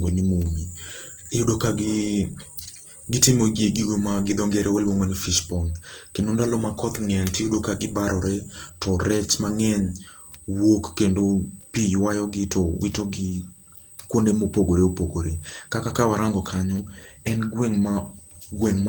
ni mumi. Iyudo ka gi gitimo gi gigo ma gi dho ngere waluongo ni fish pond kendo ndalo ma koth ng'eny tiyudo ka gibarore to rech mang'eny wuok kendo pii ywayo gi to wito gi kuonde mopogore opogore. Kaka kawarango kanyo, en gweng' ma gweng'